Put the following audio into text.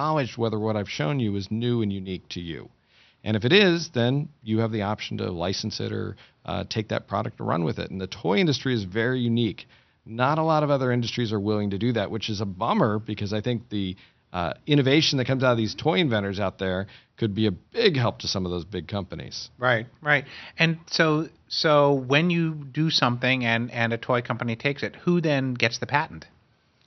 acknowledged whether what I've shown you is new and unique to you. And if it is, then you have the option to license it or uh, take that product and run with it. And the toy industry is very unique not a lot of other industries are willing to do that, which is a bummer because I think the uh, innovation that comes out of these toy inventors out there could be a big help to some of those big companies. Right, right. And so, so when you do something and and a toy company takes it, who then gets the patent?